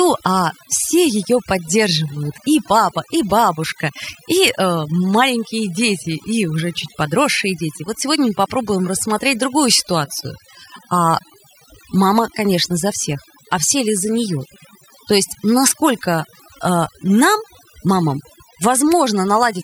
а все ее поддерживают. И папа, и бабушка, и э, маленькие дети, и уже чуть подросшие дети. Вот сегодня мы попробуем рассмотреть другую ситуацию. А, мама, конечно, за всех, а все ли за нее? То есть насколько э, нам, мамам, Возможно наладить,